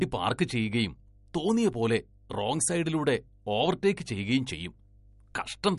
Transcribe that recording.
park ചെയ്യുകയും തോന്നിയ പോലെ റോങ് സൈഡിലൂടെ ഓവര്‍ടേക്ക് ചെയ്യുകയും ചെയ്യും, കഷ്ടം